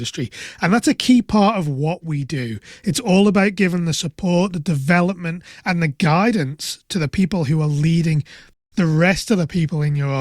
industry. And that's a key part of what we do. It's all about giving the support, the development, and the guidance to the people who are leading the rest of the people in your